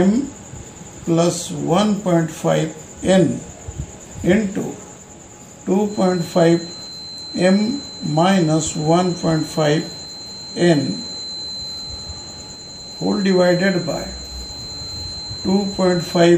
plus 1.5 n into 2.5 m minus 1.5 n whole divided by 2.5